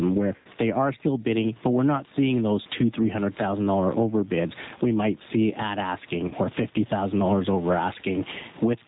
where they are still bidding but we're not seeing those two three hundred thousand dollar overbids we might see at asking or fifty thousand dollars over asking with